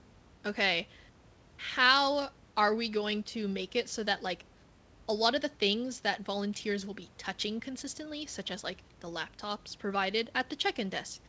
okay, how are we going to make it so that like a lot of the things that volunteers will be touching consistently, such as like the laptops provided at the check-in desk,